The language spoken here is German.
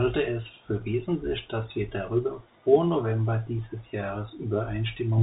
halte es für wesentlich, dass wir darüber vor November dieses Jahres Übereinstimmung